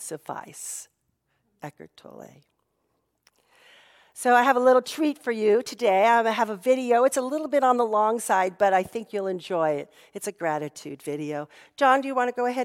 suffice. Eckhart Tolle. So I have a little treat for you today. I have a video. It's a little bit on the long side, but I think you'll enjoy it. It's a gratitude video. John, do you want to go ahead